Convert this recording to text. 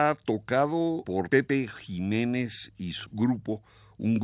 tocado por Pepe Jiménez y su grupo, un